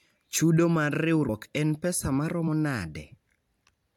Chudo mar riwruok en pesa maromo nade?